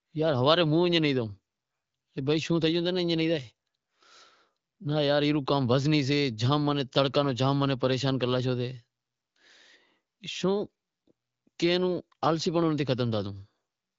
یار ہوارے ہوں ای نیں کراں، بھائی شوں تھئی گیو تنیں، یار ای کام وزنی سے، تڑکاں میں جام پریشان کرے لاشو سے، شوں کے نوں آلسی پنڑو ختم نتھی تھیتو، ایم